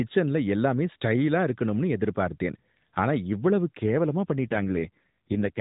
கிச்சன்ல எல்லாமே ஸ்டைலா இருக்கணும்னு எதிர்பார்த்தேன், ஆனா இவ்வளவு கேவலமா பண்ணிட்டாங்களே! இந்த